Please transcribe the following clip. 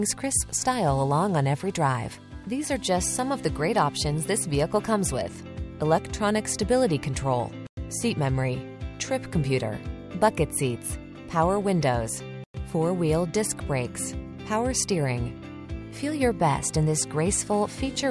brings crisp style along on every drive. These are just some of the great options this vehicle comes with. Electronic stability control, seat memory, trip computer, bucket seats, power windows, four-wheel disc brakes, power steering. Feel your best in this graceful, feature-rich